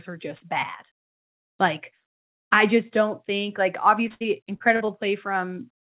are just bad. Like I just don't think like obviously incredible play from